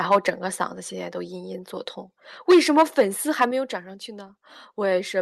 后整个嗓子现在都隐隐作痛。为什么粉丝还没有涨上去呢？为什